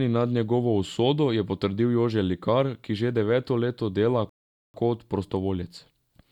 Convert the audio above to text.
nad njegovo usodo, je potrdil Jože Likar, ki že deveto leto dela kot prostovoljec.